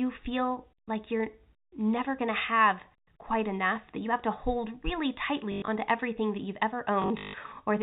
you feel like you're never going to have quite enough that you have to hold really tightly onto everything that you've ever owned or that